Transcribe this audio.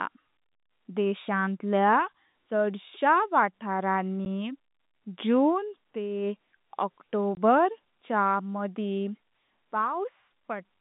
देशांतल्या छडश्या वाथाराणी जून तेह ऑक्टोबर च्या मदि पावस पाडता